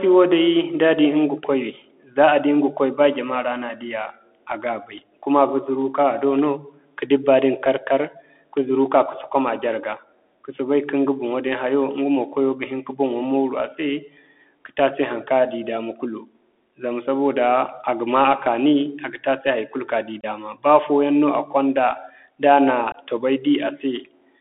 wo day da di ɲga koy za a di ɲga koy ba jama ra a ga bay. Kuma a ga zuru ka a do no, ka dibba din kar-kar, ka zuru ka ka sokom a jarga ka soobay ka ɲga boŋo din hayo ɲga mo kwayo ga hin ka boŋo mooru a se, ka te a se haŋkaŋ a di daama kulu. Zama sabida, a ga ma a kaani ta se haikulu kaŋ a di dama ba fooyaŋ no a konda, da na tobey di a se